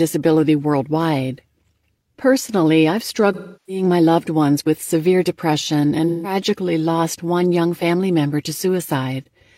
disability worldwide. Personally, I've struggled my loved ones with severe depression and tragically lost one young family member to suicide.